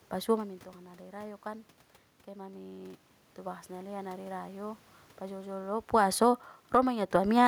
pasuo ma mintongan ari rayo kan kema mi tubagas ni alaian ari rayo pajolo-jolo puaso ro ma ia tu amian